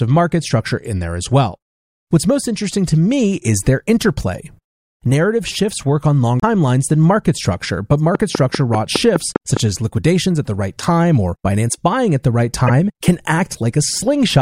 of market structure in there as well. What's most interesting to me is their interplay. Narrative shifts work on longer timelines than market structure, but market structure wrought shifts, such as liquidations at the right time or Binance buying at the right time, can act like a slingshot